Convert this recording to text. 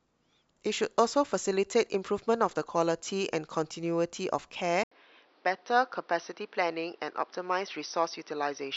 IT should also facilitate improvement of the quality and continuity of care better capacity planning and optimise resource utilisation